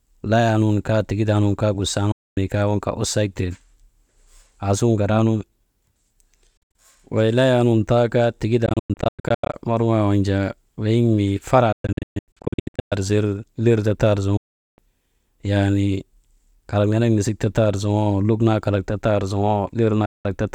laayaanun kaa tigidaa nun kaa gusaanaanun mii kaa waŋ kaa wusayiktee ti, aasuŋun garaanu wey layaa nun taa kaa tigidaa nun kaa morŋoo waŋ jaa weyiŋ mii fara ti nee kolii tar zir lir ta tar zuŋoo yaanii, kalak nenek nisik ti tar zoŋoo luk naa kalak ti tar zoŋoo, lir naa kalak ta